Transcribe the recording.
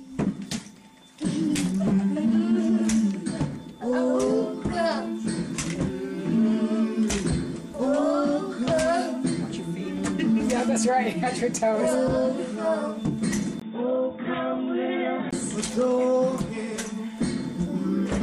Towers. oh, come with us.